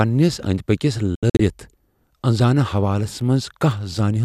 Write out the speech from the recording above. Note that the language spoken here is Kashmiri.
پننِس أندۍ پٔكِس لٲرِتھ ، انزٲنہٕ حولس منز كانہہ زٲنہِ